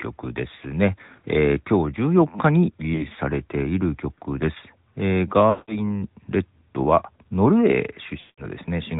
曲ですね。えー、今日14日にリスされている曲です。えー、ガンレッドはノルウェー出のですね、シン